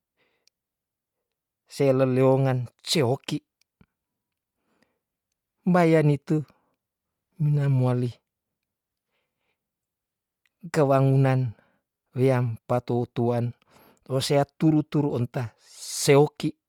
selelioang se oki, mayan nitu mina moali engke wangunan weam patou tuan osea turu- turu unta se oki